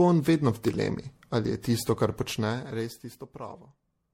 bo on vedno v dilemi, ali je tisto, kar počne, res tisto pravo.